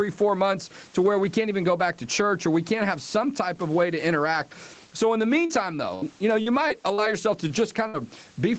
four months to where we can't even go back to church or we can't have some type of way to interact so in the meantime, though, you know, you might allow yourself to just kind of be